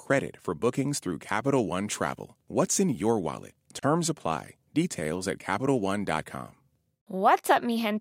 credit for bookings through Capital One Travel. What's in your wallet? Terms apply. Details at CapitalOne.com. What's up, mi